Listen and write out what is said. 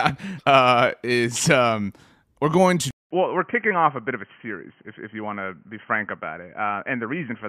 about uh, is um, we're going to do, well, we're kicking off a bit of a series, if, if you want to be frank about it. Uh, and the reason for